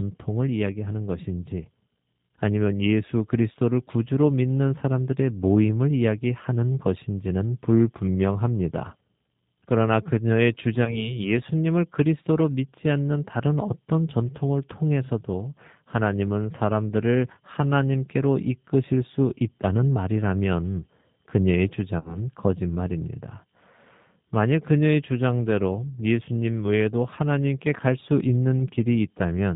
전통을 이야기하는 것인지 아니면 예수 그리스도를 구주로 믿는 사람들의 모임을 이야기하는 것인지는 불분명합니다. 그러나 그녀의 주장이 예수님을 그리스도로 믿지 않는 다른 어떤 전통을 통해서도 하나님은 사람들을 하나님께로 이끄실 수 있다는 말이라면 그녀의 주장은 거짓말입니다. 만일 그녀의 주장대로 예수님 외에도 하나님께 갈 수 있는 길이 있다면